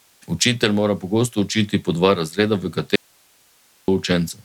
Učitelj mora pogosto učiti po dva razreda, v katerih sto učencev.